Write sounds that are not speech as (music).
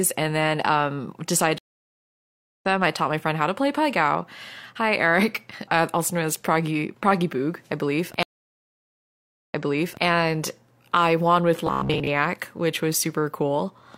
and then um, decided to them. I taught my friend how to play Pai Gow. Hi, Eric, (laughs) uh, also known as Proggy Proggy Boog, I believe, and I won with Lab Maniac, which was super cool.